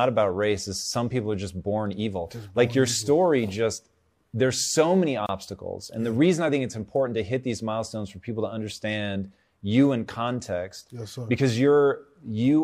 about race. It's some people are just born evil. Just born like your evil. story oh. just there's so many obstacles. And the reason I think it's important to hit these milestones for people to understand you in context. Yes, sir. Because you're you